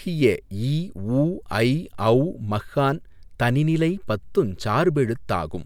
பஃகிய இஉ ஐஒள மஃகான் தனிநிலை பத்துஞ் சார்பெழுத்தாகும்